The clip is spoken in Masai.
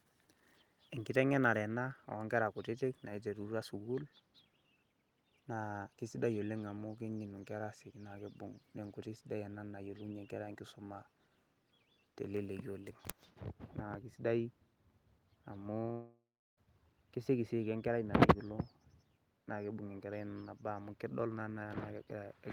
Enkiteng'enare ena o nkera kutitik naiterutua sukuul naa kesidai oleng' amu keng'enu nkera sii naake ibung' naa enkoitoi sidai ena nayolounye nkera enkisuma teleleki oleng'. Naa kesidai amu kesioki sii aiko enkerai metubulu naake ibung' enkerai nena baa amu kedol naa naake